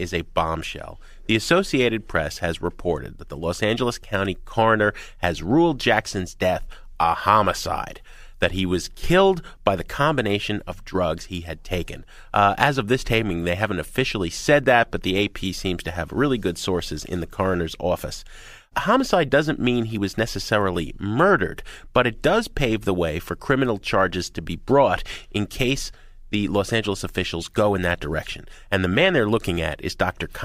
is a bombshell. The Associated Press has reported that the Los Angeles County coroner has ruled Jackson's death a homicide that he was killed by the combination of drugs he had taken. Uh, as of this taping, they haven't officially said that, but the AP seems to have really good sources in the coroner's office. Homicide doesn't mean he was necessarily murdered, but it does pave the way for criminal charges to be brought in case the Los Angeles officials go in that direction. And the man they're looking at is Dr.